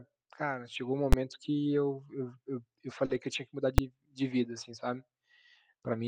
cara, chegou um momento que eu eu eu eu falei que eu tinha que mudar de de vida, assim, sabe. Para mim